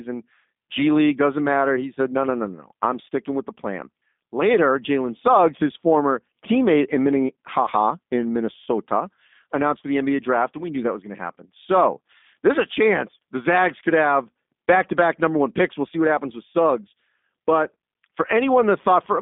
season. G League doesn't matter. He said, no, no, no, no, no. I'm sticking with the plan. Later, Jalen Suggs, his former teammate in Minnehaha in Minnesota, announced for the NBA draft, and we knew that was going to happen. So there's a chance the Zags could have back-to-back number one picks. We'll see what happens with Suggs. But for anyone that thought for a